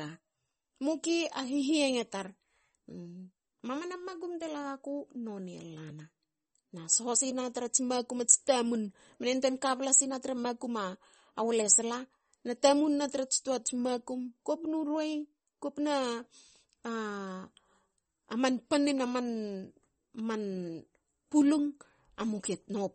a muki a hihi yenge tar. mamana makum te lagaku noni e lana na soho sina trats makum ats tamun. Mne yantuen ka bla sina tra makum a walesla. na tamun ne trats toats makum kopnu ruei. kopna aman pannen aman pulung a muki e nopu